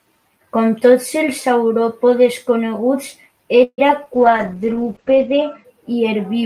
Com tots els sauròpodes coneguts, era quadrúpede i